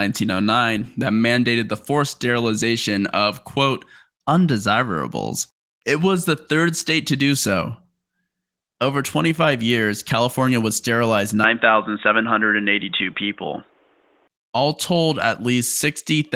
1909 that mandated the forced sterilization of, quote, undesirables, it was the third state to do so. Over 25 years, California would sterilize 9,782 people. All told, at least 60,000